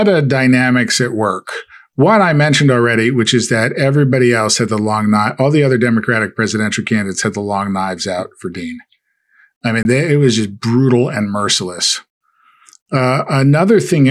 meta dynamics at work. One I mentioned already, which is that everybody else had the long knife. All the other Democratic presidential candidates had the long knives out for Dean. I mean, they, it was just brutal and merciless. Uh, another thing